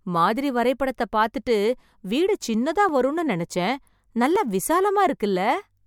மாதிரி வரைபடத்த பாத்துட்டு வீடு சின்னதா வரும்னு நினச்சேன், நல்ல விசாலமா இருக்குல்ல.